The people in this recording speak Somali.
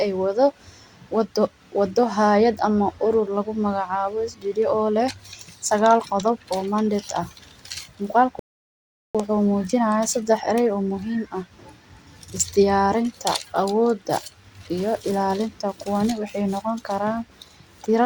ay wado, wado hayad ama urur lagu magac aabo SDDA oo leh sagaal qodob oo mandate ah .Muqaalku waxuu muujinayaa sedax eray oo muhiim ah ;isdiyaarinta, awooda iyo ilaalinta kuwani waxa ay noqon karaan tiirarka